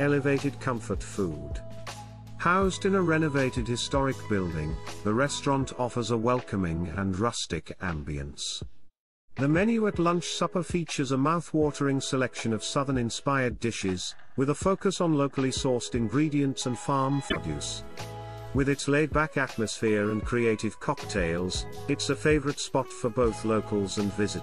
elevated comfort food. Housed in a renovated historic building, the restaurant offers a welcoming and rustic ambience. The menu at lunch supper features a mouth-watering selection of southern-inspired dishes, with a focus on locally sourced ingredients and farm produce. With its laid-back atmosphere and creative cocktails, it's a favorite spot for both locals and